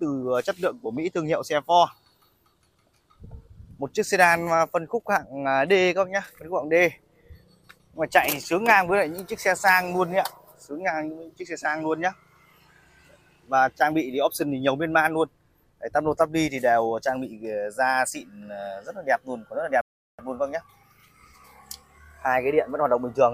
từ uh, chất lượng của Mỹ thương hiệu xe Ford một chiếc sedan phân khúc hạng D các bác nhé, phân khúc hạng D mà chạy thì sướng ngang với lại những chiếc xe sang luôn nhá sướng ngang những chiếc xe sang luôn nhá và trang bị thì option thì nhiều biên man luôn Đấy, tắp lô tắp đi thì đều trang bị ờ, da xịn ờ, rất là đẹp luôn có rất là đẹp luôn các nhé hai cái điện vẫn hoạt động bình thường